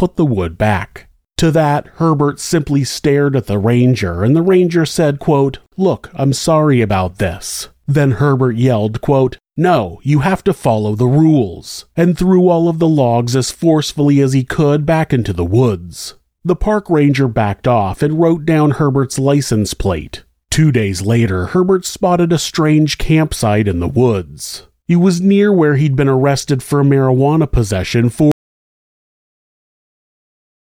put the wood back. To that, Herbert simply stared at the ranger, and the ranger said, quote, Look, I'm sorry about this. Then Herbert yelled, quote, no, you have to follow the rules, and threw all of the logs as forcefully as he could back into the woods. The park ranger backed off and wrote down Herbert's license plate. Two days later, Herbert spotted a strange campsite in the woods. He was near where he'd been arrested for marijuana possession four